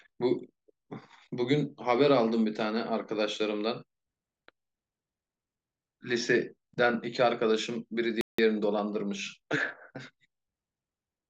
Bu bugün haber aldım bir tane arkadaşlarımdan. Liseden iki arkadaşım biri diğerini dolandırmış.